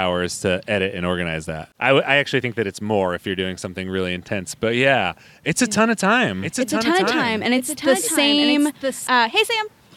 hours to edit and organize that. I, w- I actually think that it's more if you're doing something really intense. But yeah, it's a ton of time. It's a ton of time, and it's the same. Uh, hey, Sam.